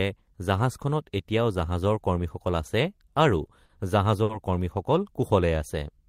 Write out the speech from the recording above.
জাহাজখনত এতিয়াও জাহাজৰ কৰ্মীসকল আছে আৰু জাহাজৰ কৰ্মীসকল কুশলে আছে’।